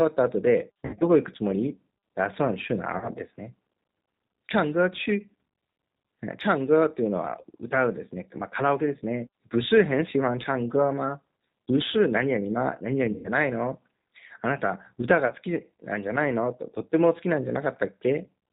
わった後で、どこ行くつもり打算去哪儿ですね。唱歌去。唱歌というのは歌うですね。まあ、カラオケですね。不是很喜欢唱歌吗不是何々ま、何々ないのあなた、歌が好きなんじゃないのととっても好きなんじゃなかったっけ